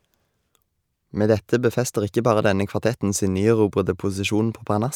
Med dette befester ikke bare denne kvartetten sin nyerobrede posisjon på